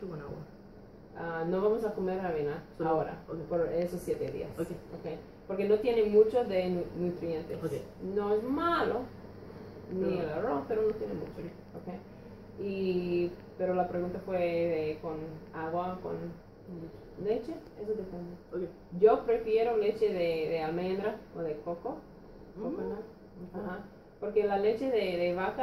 o con agua? Ah, no vamos a comer avena ahora, por esos siete días. Porque no tiene mucho de nutrientes. No es malo, ni el arroz, pero no tiene mucho. Y, pero la pregunta fue de, con agua, con leche, eso depende. Yo prefiero leche de, de, almendra o de coco. Mm. Ajá. Porque la leche de, vaca